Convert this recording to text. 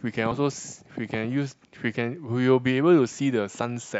we can also s~ we can use we can we will be able to see the sunset